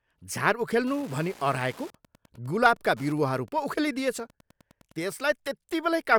झ्यार उखेल्नु भनी अह्राएको, गुलाबका बिरुवाहरू पो उखेलिदिएछ। त्यसलाई त्यत्तिबेलै